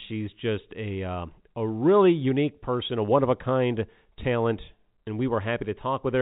she's just a, uh, a really unique person, a one of a kind talent. And we were happy to talk with